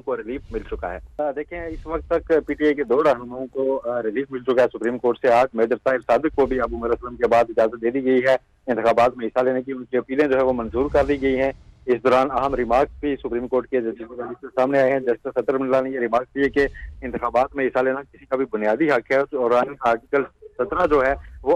को रिलीफ मिल चुका है देखें इस वक्त तक पीटीआई के दो रहनुमाओं को रिलीफ मिल चुका है सुप्रीम कोर्ट से आज मेजर साहिब सादिक को भी अबू मरसलम के बाद इजाजत दे दी गई है इंतबात में हिस्सा लेने की उनकी अपीलें जो है वो मंजूर कर दी गई हैं इस दौरान अहम रिमार्क भी सुप्रीम कोर्ट के जस्टिस के सामने आए हैं जस्टिस अतर मिल्ला ने ये रिमार्क दिए कि इंतबात में हिस्सा लेना किसी का भी बुनियादी हक है और आर्टिकल सत्रह जो है वो